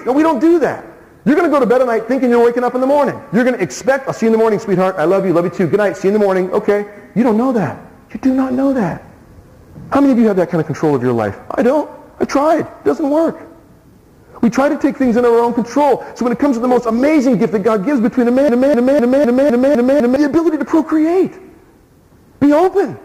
No, we don't do that. You're going to go to bed at night thinking you're waking up in the morning. You're going to expect, I'll see you in the morning, sweetheart. I love you. Love you too. Good night. See you in the morning. Okay. You don't know that. You do not know that. How many of you have that kind of control of your life? I don't. I tried. It doesn't work. We try to take things in our own control. So when it comes to the most amazing gift that God gives between a man the ability to procreate, be open.